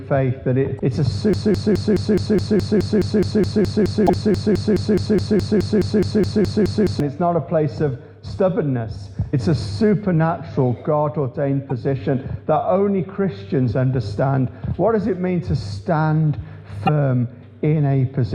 faith, that it, it's a and it's not a place of stubbornness. It's a supernatural, God ordained position that only Christians understand. What does it mean to stand firm in a